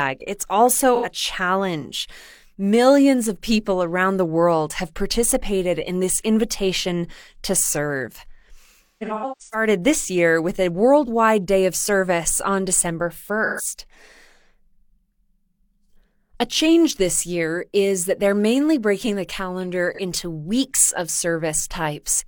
it's also a challenge. Millions of people around the world have participated in this invitation to serve. It all started this year with a worldwide day of service on December 1st. A change this year is that they're mainly breaking the calendar into weeks of service types